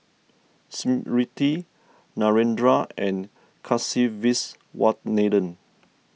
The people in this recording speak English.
Smriti Narendra and Kasiviswanathan